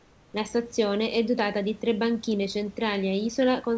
La stazione è dotata di tre banchine centrali a isola con